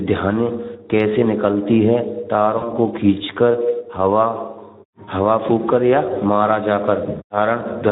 विधान कैसे निकालती है। तारों को खींचकर हवा हवा फूंक कर या मारा जा कर उदाहरण